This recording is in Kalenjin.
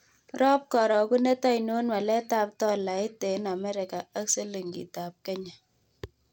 Rop karogunet ainon waletap tolait eng' Amerika ak silingitap Kenya